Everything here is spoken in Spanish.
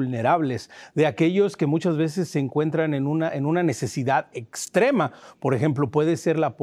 vulnerables, de aquellos que muchas veces se encuentran en una, en una necesidad extrema. Por ejemplo, puede ser la